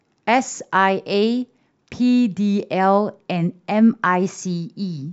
S I A P D L and M I C E